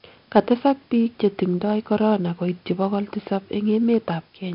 katesak biik che tingdoi korona koityi bokol tisap eng emetab Kenya